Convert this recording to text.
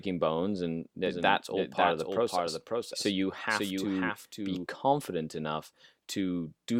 bones and that that's all part of the process so you have to be confident enough to do